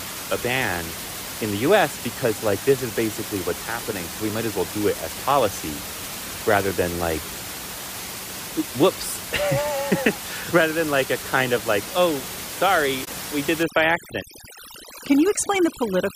a ban in the US because, like, this is basically what's happening. So we might as well do it as policy rather than like, whoops, rather than like a kind of like, oh, sorry, we did this by accident. Can you explain the political